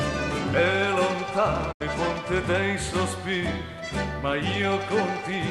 E lontane fonte dei sospiri, ma io continuo